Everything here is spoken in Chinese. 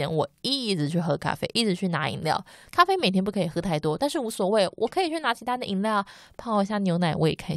间，我一直去喝咖啡，一直去拿饮料。咖啡每天不可以喝太多，但是无所谓，我可以去拿其他的饮料泡一下牛奶，我也开